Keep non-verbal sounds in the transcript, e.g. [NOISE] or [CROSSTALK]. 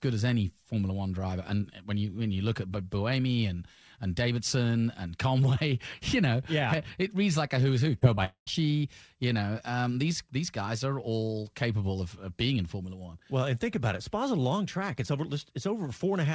good as any Formula One driver. And when you when you look at Buemi and and Davidson and Conway, [LAUGHS] you know, yeah, it reads like a who's who. Kobayashi, you know, um, these these guys are all capable of, of, being in Formula One. Well, and think about it. Spa's a long track. It's over. It's over four and a half